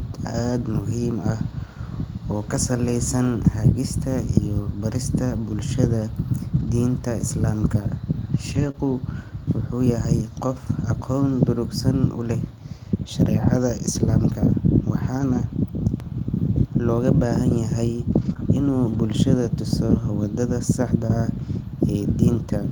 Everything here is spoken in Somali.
aad u muhiim ah oo ku saleysan hagista iyo barista bulshada diinta Islaamka. Sheekhu wuxuu yahay qof aqoon durugsan u leh shareecada Islaamka, waxaana looga baahan yahay inuu bulshada tuso waddada saxda ah ee diinta.